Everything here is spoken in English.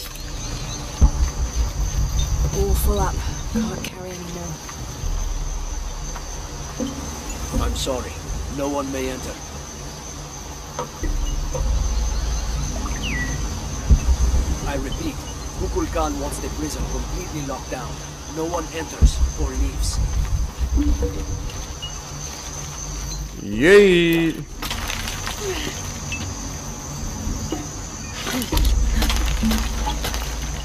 All full up. Can't carry any more. I'm sorry. No one may enter. I repeat, Kukulkan wants the prison completely locked down. No one enters or leaves. Yay!